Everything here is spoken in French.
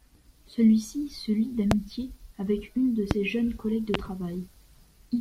Celui-ci se lie d'amitié avec une de ses jeunes collègues de travail,